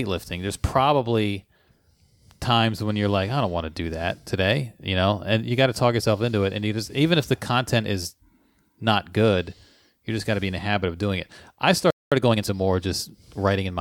weightlifting. There's probably times when you're like, I don't want to do that today, you know, and you got to talk yourself into it. And you just, even if the content is not good, you just got to be in the habit of doing it. I started going into more just writing in